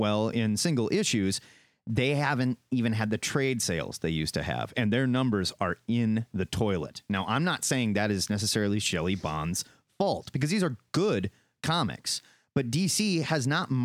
well in single issues. They haven't even had the trade sales they used to have, and their numbers are in the toilet. Now, I'm not saying that is necessarily Shelly Bond's fault because these are good comics but DC has not